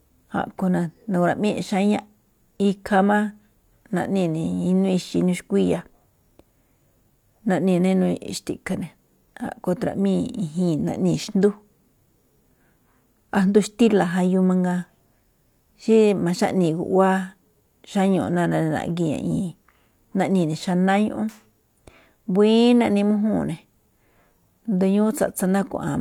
a̱ꞌkhue̱n na̱grua̱ꞌmee̱ xáñá, ikhaa máꞌ naꞌnii̱ ne̱ inúu ixe̱ inuu xkuíya̱, naꞌnii̱ ne̱ ná inuu xti̱ꞌkha̱. A̱ꞌkhue̱n tra̱ꞌmíi i̱ji̱i̱n, naꞌnii̱ xndú, asndo xtila jayu mangaa, xí ma̱xáꞌnii̱ guꞌwáá xáñuu̱ ná naꞌgíi ña̱ꞌñii̱, naꞌnii̱ ne̱ xánáá ñúꞌún. Buína̱ eꞌne mújúu̱n ne̱, asndo ñúú tsaꞌtsa ná kua̱ꞌa̱a̱n